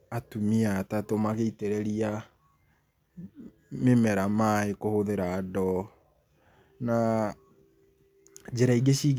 atumia atatũ magĩitĩrĩria mĩmera maĩ kũhũthĩra ndoo. Na njĩra ingĩ